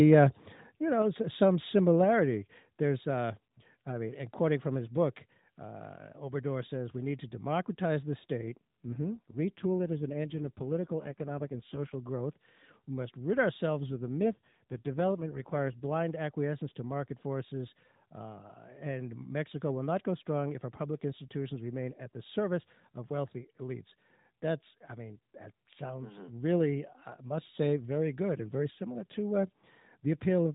be, uh, you know, some similarity. There's, uh, I mean, and quoting from his book, uh, Obrador says, We need to democratize the state, Mm-hmm. Retool it as an engine of political, economic, and social growth. We must rid ourselves of the myth that development requires blind acquiescence to market forces, uh, and Mexico will not go strong if our public institutions remain at the service of wealthy elites. That's, I mean, that sounds mm-hmm. really, I must say, very good and very similar to. Uh, the appeal of,